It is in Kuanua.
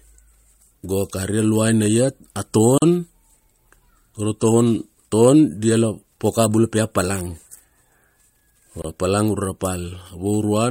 go kari a luaina iat a ton. Go ra ton, ton dia la poka bula pi a palang. A palang ure ra pal. Vauruana